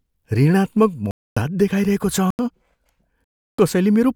ऋणात्मक मौज्दात देखाइरहेको छ हँ? कसैले मेरो